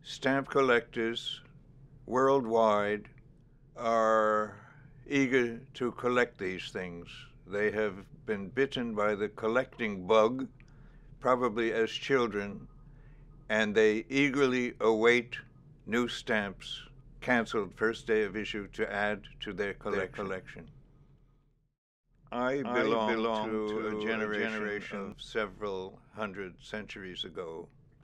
Stamp collectors worldwide are eager to collect these things. They have been bitten by the collecting bug, probably as children, and they eagerly await new stamps cancelled first day of issue to add to their collection. I belong to a generation of several hundred centuries ago